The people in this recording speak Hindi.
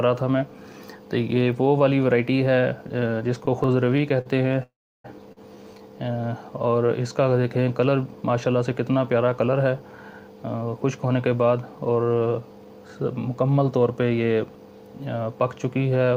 रहा था मैं तो ये वो वाली वैरायटी है जिसको खुजरवी कहते हैं और इसका देखें कलर माशाल्लाह से कितना प्यारा कलर है खुश्क होने के बाद और मुकम्मल तौर पे ये पक चुकी है